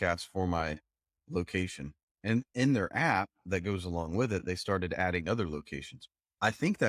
for my location. And in their app that goes along with it, they started adding other locations. I think